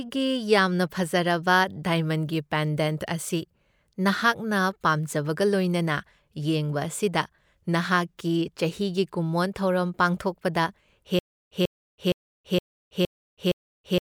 ꯌꯥꯝꯅ ꯐꯖꯔꯕ ꯗꯥꯏꯃꯟꯒꯤ ꯄꯦꯟꯗꯦꯟꯠ ꯑꯁꯤ ꯅꯍꯥꯛꯅ ꯄꯥꯝꯖꯕꯒ ꯂꯣꯏꯅꯅ ꯌꯦꯡꯕ ꯑꯁꯤꯗ, ꯅꯍꯥꯛꯀꯤ ꯆꯍꯤꯒꯤ ꯀꯨꯝꯑꯣꯟ ꯊꯧꯔꯝ ꯄꯥꯡꯊꯣꯛꯄꯗ ꯍꯦꯟꯅ